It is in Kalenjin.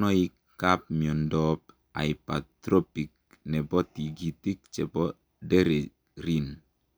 ap miondoop Hapatropic nepoo tigitik chepo degerin